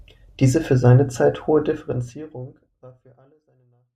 Diese für seine Zeit hohe Differenzierung war für alle seine Nachfolger